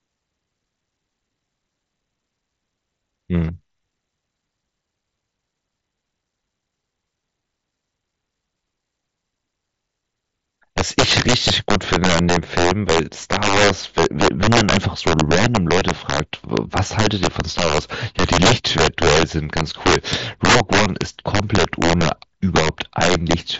Hm. Was ich richtig gut finde an dem Film, weil Star Wars, we- we- wenn man einfach so random Leute fragt, w- was haltet ihr von Star Wars? Ja, die Lichtschwertduell sind ganz cool. Rogue One ist komplett ohne überhaupt ein